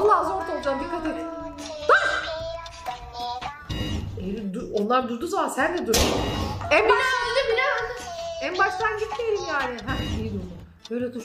Vallahi zor olacağım. Dikkat et. Dur. Elif dur. Onlar durdu zaten sen de dur. Emre. En baştan gitmeyelim yani. Ha iyi durdu. Böyle dur.